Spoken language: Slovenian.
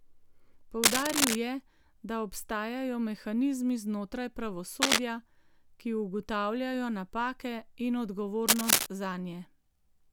Poudaril je, da obstajajo mehanizmi znotraj pravosodja, ki ugotavljajo napake in odgovornost zanje.